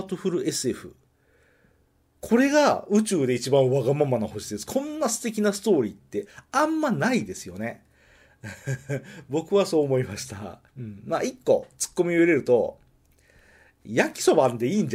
ートフル SF。これが宇宙で一番わがままな星です。こんな素敵なストーリーってあんまないですよね。僕はそう思いました。うん、まあ一個突っ込みを入れると、焼きそばでいいんじ